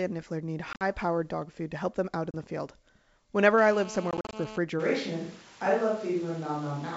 and Niffler need high powered dog food to help them out in the field. Whenever I live somewhere with refrigeration, I love feeding them nom nom now.